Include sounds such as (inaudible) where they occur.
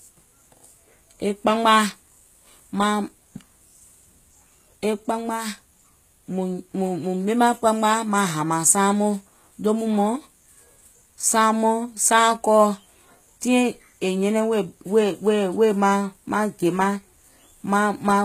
(unintelligible) Mùŋ ɓèmàŋ kpamgbaà maŋ hàmàŋ saaŋ moo, lomùŋ mɔɔ̀ŋ, saaŋ moo, saàŋ kɔɔ, tii è nyɛnɛŋ wèè maŋ gè maŋ maŋ maŋ